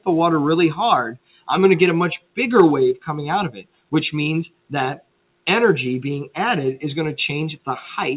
the water really hard, I'm going to get a much bigger wave coming out of it, which means that energy being added is going to change the height